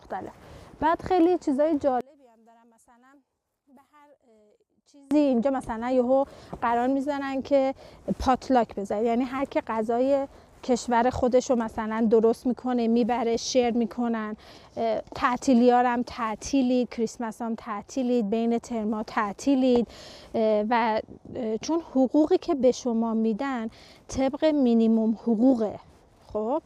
مختلف بعد خیلی چیزای جالبی هم دارم مثلا به هر چیزی اینجا مثلا یهو قرار میزنن که پاتلاک بذارید یعنی هر که غذای کشور خودش رو مثلا درست میکنه میبره شیر میکنن تعطیلی هم تعطیلید کریسمس هم تعطیلید بین ترما تعطیلید و چون حقوقی که به شما میدن طبق مینیموم حقوقه خب